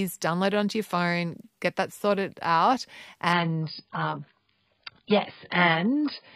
download it onto your phone, get that sorted out, and um, yes, and